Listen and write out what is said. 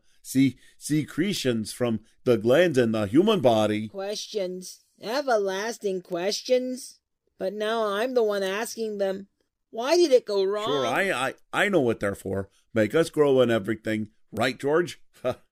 see, secretions from the glands in the human body. Questions. Everlasting questions. But now I'm the one asking them. Why did it go wrong? Sure, I, I, I know what they're for. Make us grow and everything. Right, George?